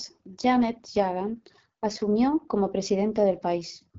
Janet Jagan asumió como Presidenta del país.